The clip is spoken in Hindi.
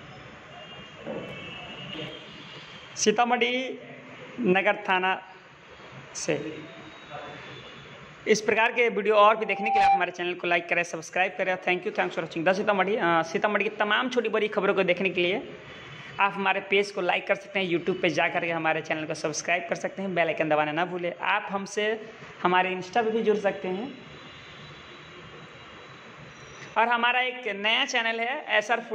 सीतामढ़ी नगर थाना से इस प्रकार के वीडियो और भी देखने के लिए आप हमारे चैनल को लाइक करें सब्सक्राइब करें thank you thanks for watching the Sitamarhi Sitamarhi की तमाम छोटी बड़ी खबरों को देखने के लिए आप हमारे पेज को लाइक कर सकते हैं यूट्यूब पे जा करके हमारे चैनल को सब्सक्राइब कर सकते हैं बेल आइकन दबाना ना भूलें आप हमसे हमारे इंस्टा पर भी जुड़ सकते हैं और हमारा एक नया चैनल है एसर